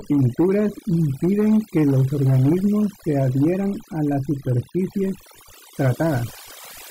pinturas impiden que los organismos se adhieran a las superficies tratadas.